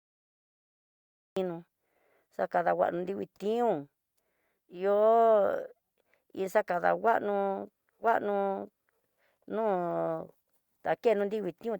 xakinó, xakanguano nrivii tión ihó hí xakangano no ndakeno nrivii tiuté,